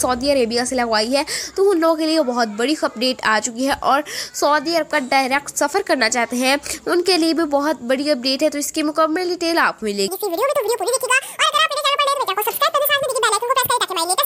Saudi Arabia से लगवाई है तो उन लोगों के लिए बहुत बड़ी अपडेट आ चुकी है और सऊदी अरब का डायरेक्ट सफ़र करना चाहते हैं उनके लिए भी बहुत बड़ी अपडेट है तो इसकी मुकम्मल डिटेल आपको मिलेगी इसी वीडियो में तो वीडियो पूरी देखिएगा और अगर आप मेरे चैनल पर नए तो मेरे चैनल को सब्सक्राइब कर दें साथ में देखिए बेलाइकन को प्रेस करें ताकि हमारी लेटेस्ट